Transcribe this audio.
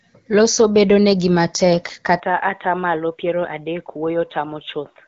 Loso bedo ne gi matek, ka ata malo piero adek wuoyo tamo chuth.